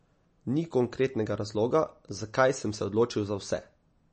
Ni konkretnega razloga, zakaj sem se odločil za vse.